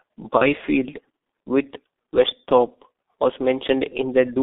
Byfield, with Westhorp, was mentioned in the